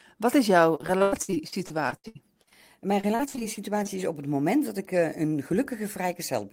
Wat is jouw relatiesituatie? Mijn relatiesituatie is op het moment dat ik eh, een gelukkige vrijgezel